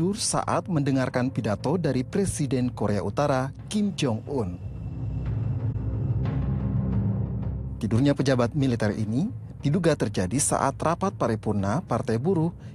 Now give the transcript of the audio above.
saat mendengarkan pidato dari Presiden Korea Utara Kim Jong-un. Tidurnya pejabat militer ini diduga terjadi saat rapat paripurna Partai Buruh